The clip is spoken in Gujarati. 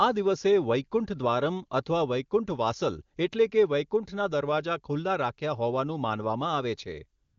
આ દિવસે 'વૈકુંઠ દ્વારમ' અથવા 'વૈકુંઠ વાસલ' એટલે કે વૈકુંઠના દરવાજા ખુલ્લા રાખ્યા હોવાનું માનવામાં આવે છે.